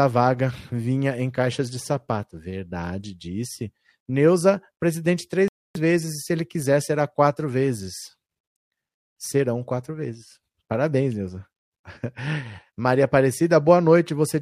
vaga vinha em caixas de sapato. Verdade, disse. Neuza, presidente três vezes, e se ele quiser, será quatro vezes. Serão quatro vezes. Parabéns, Neuza. Maria Aparecida, boa noite. Você